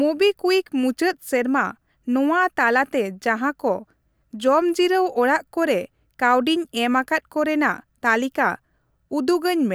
MobiKwik ᱢᱩᱪᱟᱹᱫ ᱥᱮᱨᱢᱟ ᱱᱚᱣᱟ ᱛᱟᱞᱟᱛᱮ ᱡᱟᱸᱦᱟ ᱠᱚ ᱡᱚᱢᱡᱤᱨᱟᱹᱣ ᱚᱲᱟᱜ ᱠᱚᱨᱮ ᱠᱟ.ᱣᱰᱤᱧ ᱮᱢ ᱟᱠᱟᱫ ᱠᱚ ᱨᱮᱱᱟᱜ ᱛᱟᱹᱞᱤᱠᱟ ᱩᱫᱩᱜᱟᱹᱧ